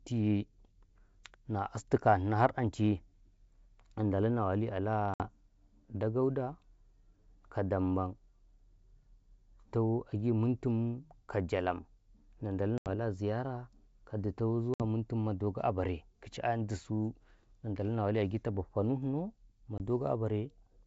bitiye na astu kahnaw har anchai na dalo na wali laaa Dagauda ka Dambam toh agum mumtum ka Jalam na. Ndalaw wala ziyara ka ditaw zuwa mutum ma Dogo Abare kicha'yan dusu na Ngalaw na wali agi baffanu hinaw ma Dogo Abare